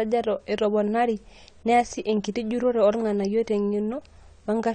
easajati etomonoare, neasi enkiti jurro oorng'anayio teng'eno